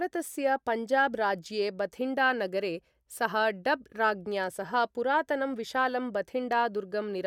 भारतस्य पञ्जाब राज्ये बथिण्डा नगरे सः डब् राज्ञा सह पुरातनं विशालं बथिण्डा दुर्गम्